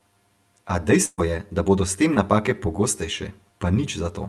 A dejstvo je, da bodo s tem napake pogostejše, pa nič za to.